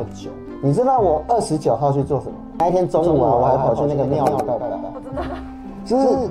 久？你知道我二十九号去做什么？那一天中午啊，我还跑去那个庙里拜拜。我真的，就是